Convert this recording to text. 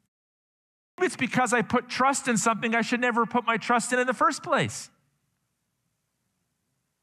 Maybe it's because I put trust in something I should never put my trust in in the first place.